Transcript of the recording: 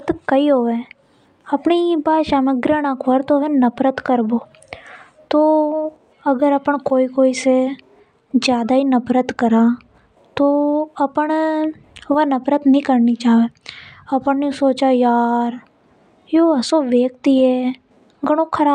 अपनी भाषा में मतलब होवे नफरत कर भा वालो। तो अपन कोई कोई से ज्यादा ही नफरत करा तो अपन ये वा नी करणी चाव जो व्यक्ति नफरत करे वे घणा खराब